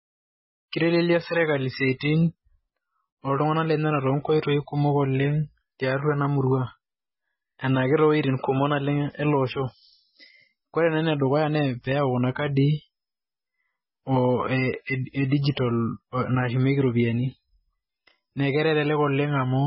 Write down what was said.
Kitelelia sirkali siaitin oltung'anak lenyenak tonkoiti kumok oleng' tiatua ena murrua anake to woitin kumok naleng' ele osho. Kore naa ene dukuya naa pee eyau kuna kadii o ee dijital nashumieki ropiani nee kelelek oleng' amu